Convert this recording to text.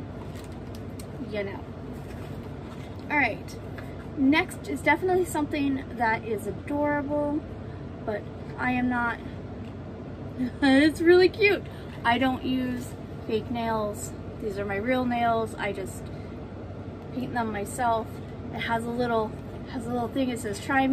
you know. All right, next is definitely something that is adorable, but I am not, it's really cute. I don't use fake nails. These are my real nails. I just paint them myself. It has a little has a little thing that says try